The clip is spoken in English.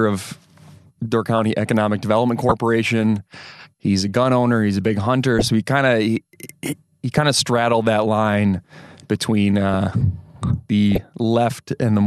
of Door County Economic Development Corporation. He's a gun owner. He's a big hunter. So he kind of he, he, he kind of straddled that line between. Uh, the left and the